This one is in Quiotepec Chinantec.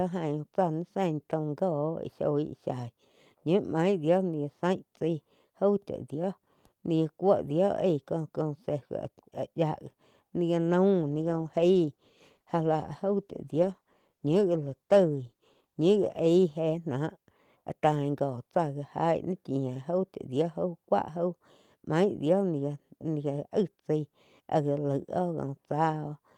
jain úh tsá ni sein taum joh shói íh shaí ñiu maí dio nih gá zain tsái au chah dio ni cuo dio aíh kó consejo yia gi nih ga naum ni gá uh gai já láh jau cha dio ñiu já la toi já aih éh náh áh tain go tsá ga aig chía jau cha dio cua jau maí dio ni gá- ni gá aig chaí áh gá laih óh úh tsá oh